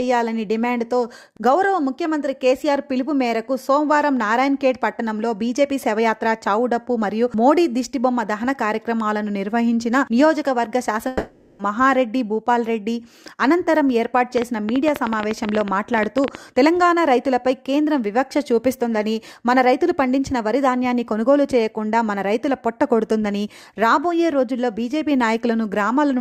చేయాలని డిమాండ్తో గౌరవ ముఖ్యమంత్రి కేసీఆర్ పిలుపు మేరకు సోమవారం నారాయణఖేడ్ పట్టణంలో బీజేపీ శవయాత్ర చావుడప్పు మరియు మోడీ దిష్టిబొమ్మ దహన కార్యక్రమాలను నిర్వహించిన నియోజకవర్గ శాసనసభ్యులు మహారెడ్డి భూపాల్ రెడ్డి అనంతరం ఏర్పాటు చేసిన మీడియా సమావేశంలో మాట్లాడుతూ తెలంగాణ రైతులపై కేంద్రం వివక్ష చూపిస్తుందని మన రైతులు పండించిన వరి ధాన్యాన్ని కొనుగోలు చేయకుండా మన రైతుల పొట్ట కొడుతుందని రాబోయే రోజుల్లో బీజేపీ నాయకులను గ్రామాల